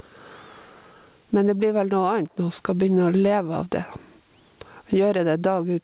Men det blir vel noe annet når hun skal begynne å leve av det gjøre det dag